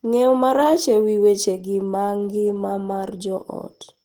Ng’eyo marach e wi wechegi mag ngima mar joot .